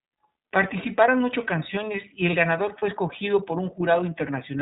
Participaron ocho canciones y el ganador fue escogido por un jurado internacional